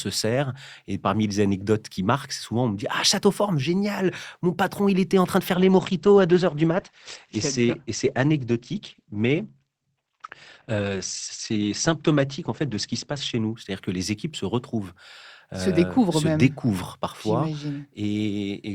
se sert. Et parmi les anecdotes qui marquent, souvent, on me dit Ah, Châteauforme, génial Mon patron, il était en train de faire les mojitos à 2 heures du mat. Et c'est anecdotique, mais euh, c'est symptomatique en fait de ce qui se passe chez nous. C'est-à-dire que les équipes se retrouvent. se euh, découvrent se parfois. Et,